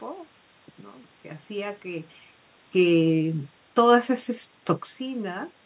¿no? que hacía que, que todas esas toxinas